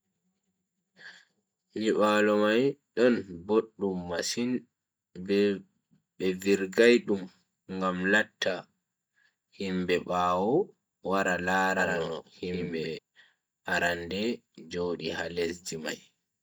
nybaalu mai don boddum masin be virgai dum ngam latta himbe bawo wara lara no himbe arande Jodi ha lesdi mai.